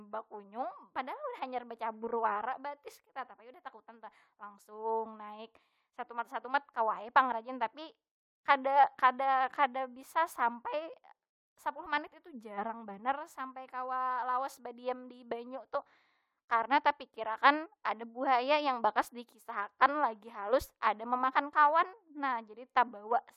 bakunyung, padahal hanyar becabur wara batis. Kaya tatap ai udah takutan tu nah, langsung naik. Satumat- satumat kawa ai pang rajin, tapi kada- kada- kada bisa sampai sapuluh manit. Itu jarang banar sampai kawa lawas badiam di banyu tu. Karna tapikir akan ada buhaya yang bakas dikisah akan lagi halus ada memakan kawan. Nah jadi tabawa